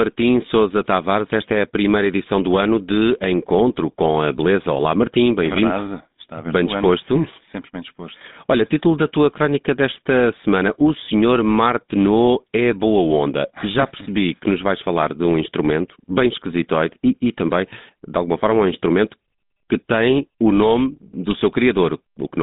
Martim Souza Tavares. Esta é a primeira edição do ano de Encontro com a Beleza. Olá, Martim, é bem-vindo. É Está bem disposto. Ano. Sempre bem disposto. Olha, título da tua crónica desta semana: O Senhor Martenot é boa onda. Já percebi que nos vais falar de um instrumento bem esquisitoide e, e também, de alguma forma, um instrumento que tem o nome do seu criador, o que